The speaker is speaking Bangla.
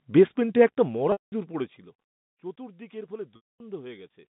বেসমেন্টে একটা মরা ইঁদুর পড়েছিল। চতুর্দিক এর ফলে দুর্গন্ধ হয়ে গিয়েছে।